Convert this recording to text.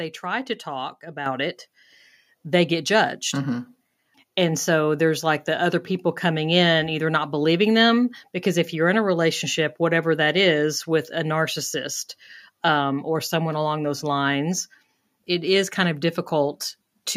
they try to talk about it, they get judged. Mm-hmm. And so there's like the other people coming in, either not believing them, because if you're in a relationship, whatever that is, with a narcissist um, or someone along those lines, it is kind of difficult to